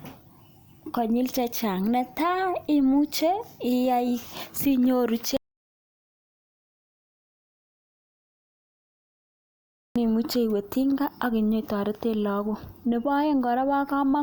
konyil chechang, ne tai, imuche iyai sinyoru icheket imuchi iwe tinga akenye torete lakok. Nebo aeng kora, bo kamanut